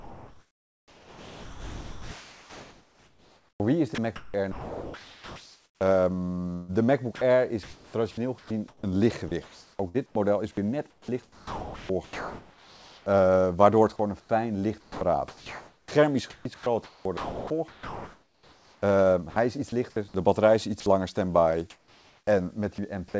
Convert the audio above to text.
nemen? Voor wie is de MacBook Air nou het meest geschikt? Ehm, de MacBook Air is traditioneel gezien een lichtgewicht. Ook dit model is weer net iets lichter geworden dan zijn voorganger. Eh, waardoor het gewoon een fijn licht apparaat is. Nou, het scherm is iets groter geworden dan de voorganger. Ehm, hij is iets lichter, de batterij is iets langer standby. En met die